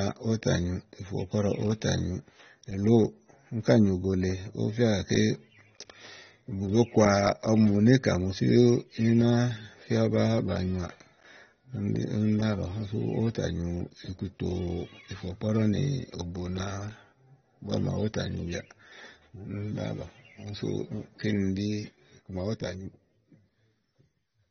ówò tà nyu, ìfùkpɔ̀kpɔ ɖɔ ówó tà nyu èlóò úni ká nyòo ògo lèe ówo fíà gàké bùzo kòà ɔmi mù níìkà mù sú í ná fía báá banyuàà yá úni ɖálɔ̀ɔ úni sú ówó tà nyu iku tòo, ìfùkpɔ̀kpɔ ɖɔ nì òbòna màa wu búá ówó tà nyubìà yá kínì ɖí màa ówó tà nyu.